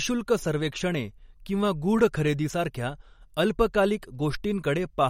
सशुल्क सर्वेक्षणे किंवा गूढ खरेदीसारख्या अल्पकालीक गोष्टींकडे